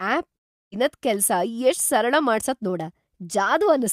app ದಿನದ್ ಕೆಲ್ಸ ಎಷ್ಟ್‌ ಸರಳ ಮಾಡ್ಸತ್‌ ನೋಡ, ಜಾದೂ